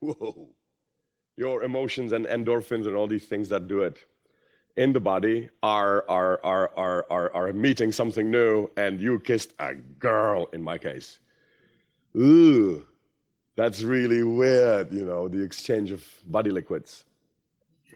whoa. Your emotions and endorphins and all these things that do it in the body are, are, are, are, are, are meeting something new and you kissed a girl in my case. Ooh, that's really weird, you know, the exchange of body liquids.